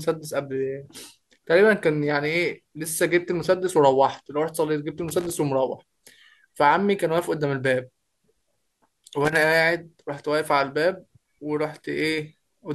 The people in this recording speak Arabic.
مسدس قبل تقريبا كان يعني ايه لسه جبت المسدس وروحت لو رحت صليت جبت المسدس ومروح فعمي كان واقف قدام الباب وانا قاعد رحت واقف على الباب ورحت ايه